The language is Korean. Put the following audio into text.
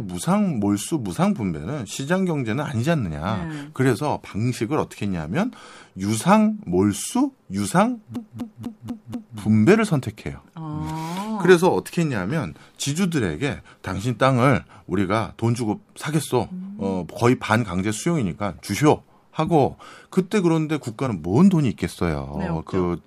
무상 몰수 무상 분배는 시장 경제는 아니지 않느냐. 음. 그래서 방식을 어떻게 했냐면 유상 몰수 유상 분배를 선택해요. 아. 그래서 어떻게 했냐면 지주들에게 당신 땅을 우리가 돈 주고 사겠소. 음. 어, 거의 반강제 수용이니까 주쇼. 하고 그때 그런데 국가는 뭔 돈이 있겠어요. 네, 그전